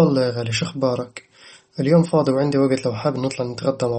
والله يا غالي، شخبارك؟ اليوم فاضي وعندي وقت لو حابب نطلع نتغدى مع